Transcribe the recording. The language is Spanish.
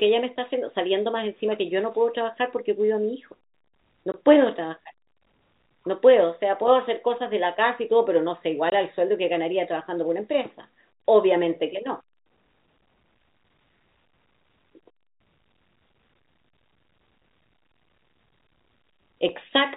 que ella me está haciendo, sabiendo más encima que yo no puedo trabajar porque cuido a mi hijo. No puedo trabajar, no puedo. O sea, puedo hacer cosas de la casa y todo, pero no sé, igual al sueldo que ganaría trabajando por una empresa. Obviamente que no.